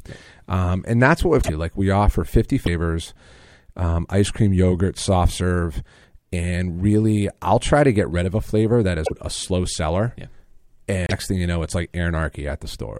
Um, and that's what we've to. Like we offer 55 flavors, um, ice cream, yogurt, soft serve, and really, I'll try to get rid of a flavor that is a slow seller. Yeah and next thing you know, it's like anarchy at the store.